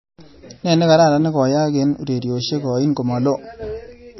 Nee nekararan nekoyaak eng ureryoshek ain komaloo?